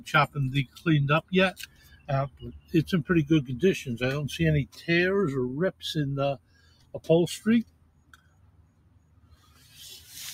shop and cleaned up yet. Uh, but it's in pretty good conditions. I don't see any tears or rips in the upholstery.